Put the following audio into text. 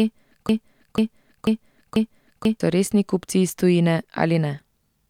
so resni kupci iz tujine ali ne.